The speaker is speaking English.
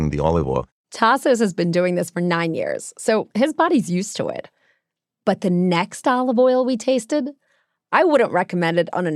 the olive oil. Tassos has been doing this for nine years, so his body's used to it. But the next olive oil we tasted, I wouldn't recommend it on an